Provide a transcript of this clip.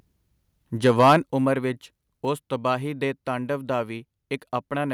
ਜਵਾਨ ਉਮਰ ਵਿਚ ਓਸ ਤਬਾਹੀ ਦੇ ਤਾਂਡਵ ਦਾ ਵੀ ਇਕ ਆਪਣਾ